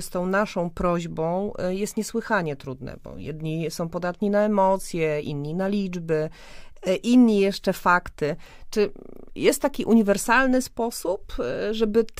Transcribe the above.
z tą naszą prośbą jest niesłychanie trudne, bo jedni są podatni na emocje, inni na liczby, inni jeszcze fakty. Czy jest taki uniwersalny sposób, żeby